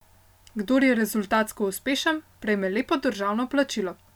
Kdor je rezultatsko uspešen, prejme lepo državno plačilo.